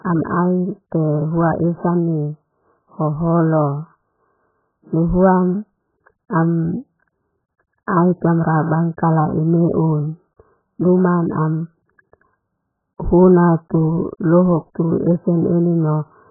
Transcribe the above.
am ai tehua esa nee hoholo. Lihuan am ai tamra bangkala imeun, luman am hunatu lohoktu esen enino